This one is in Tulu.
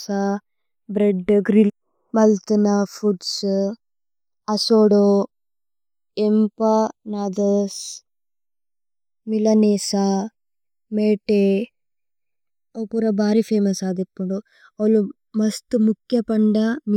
ബ്രേഅദ്, ഗ്രില്ല്, മലത്ന, ഫൂദ്സ്, അസോദോ। ഏമ്പ, നദസ്, മിലനേസ, മേതേ ഔ പുര ബാരി ഫമോഉസ്। ആദേ അപ്പുന്ദു ഔലു മസ്തു മുക്കേ പന്ദ,